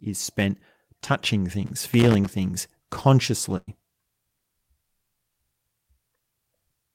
is spent touching things, feeling things consciously.